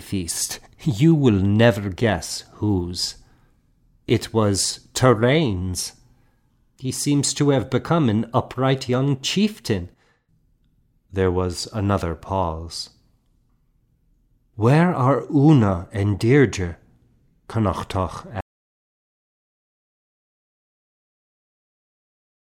feast. You will never guess whose. It was Terrain's. He seems to have become an upright young chieftain. There was another pause. Where are Una and Deirdre? Connachtach